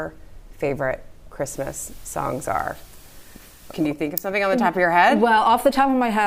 favorite Christmas songs are. Can you think of something on the top of your head? Well, off the top of my head,